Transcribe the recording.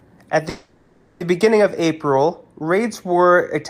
At the beginning of April raids were